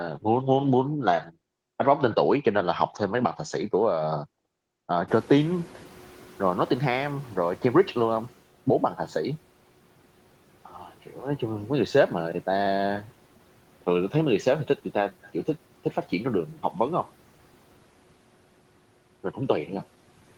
muốn muốn muốn làm anh bóng tên tuổi cho nên là học thêm mấy bằng thạc sĩ của ờ, ờ, Curtin rồi Nottingham rồi Cambridge luôn không bốn bằng thạc sĩ Ờ, kiểu nói chung mấy người sếp mà người ta thường tôi thấy mấy người sếp thì thích người ta kiểu thích thích phát triển con đường học vấn không rồi cũng tùy nữa không